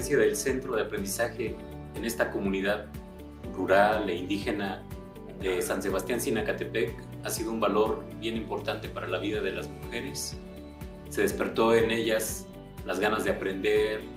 del centro de aprendizaje en esta comunidad rural e indígena de San Sebastián Sinacatepec ha sido un valor bien importante para la vida de las mujeres. Se despertó en ellas las ganas de aprender,